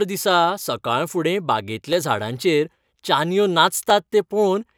दिसा सकाळफुडें बागेंतल्या झाडांचेर चानयो नाचतात तें पळोवन